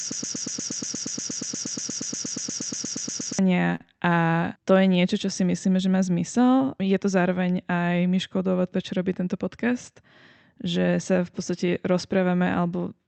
sexu, objavovania a to je niečo, čo si myslíme, že má zmysel. Je to zároveň aj Miško dôvod, prečo robí tento podcast, že sa v podstate rozprávame alebo